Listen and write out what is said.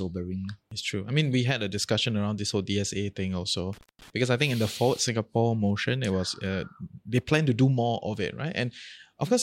sobering. It's true. I mean, we had a discussion around this whole DSA thing also, because I think in the Forward Singapore motion, it was uh, they plan to do more of it, right? And of course,